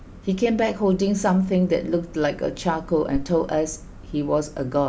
he came back holding something that looked like a charcoal and told us he was a god